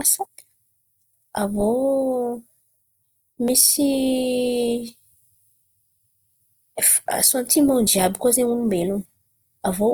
miasa, avy iô misy sentiman jiàby koa zen̈y olombelon̈o. Avy iô